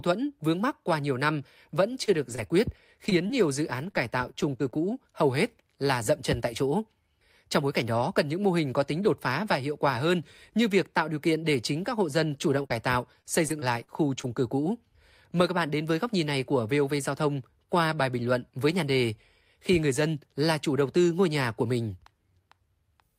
thuẫn vướng mắc qua nhiều năm vẫn chưa được giải quyết, khiến nhiều dự án cải tạo chung cư cũ hầu hết là dậm chân tại chỗ. Trong bối cảnh đó, cần những mô hình có tính đột phá và hiệu quả hơn như việc tạo điều kiện để chính các hộ dân chủ động cải tạo, xây dựng lại khu chung cư cũ. Mời các bạn đến với góc nhìn này của VOV Giao thông qua bài bình luận với nhan đề Khi người dân là chủ đầu tư ngôi nhà của mình.